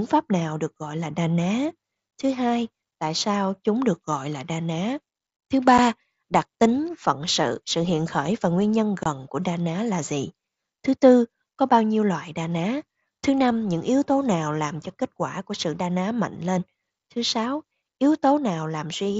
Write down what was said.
pháp nào được gọi là đa ná? Thứ hai, tại sao chúng được gọi là đa ná? Thứ ba, đặc tính, phận sự, sự hiện khởi và nguyên nhân gần của đa ná là gì? Thứ tư, có bao nhiêu loại đa ná? Thứ năm, những yếu tố nào làm cho kết quả của sự đa ná mạnh lên? Thứ sáu, yếu tố nào làm suy